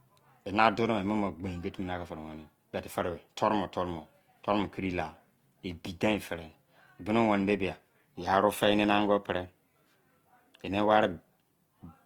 eni adudu mi emomo gbein ki tiumin naki firi weni yi but firi be toru mo toru mo torrumo kiri la ebi dein firi emini o weni de bia ye ary feni enango pri eni wari be